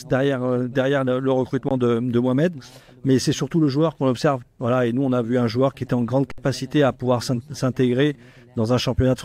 derrière, euh, derrière le, recrutement de, de, Mohamed. Mais c'est surtout le joueur qu'on observe. Voilà, et nous, on a vu un joueur qui était en grande capacité à pouvoir s'intégrer dans un championnat de